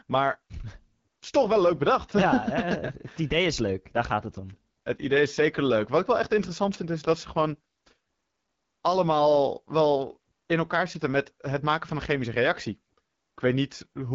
Maar het is toch wel leuk bedacht. Ja, eh, het idee is leuk. Daar gaat het om. Het idee is zeker leuk. Wat ik wel echt interessant vind is dat ze gewoon allemaal wel in elkaar zitten met het maken van een chemische reactie. Ik weet niet hoe